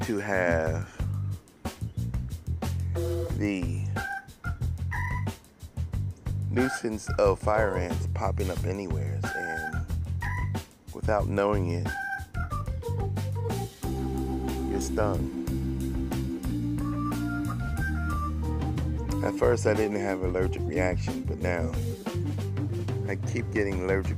to have the nuisance of fire ants popping up anywhere and without knowing it, you're stung. At first, I didn't have allergic reaction, but now I keep getting allergic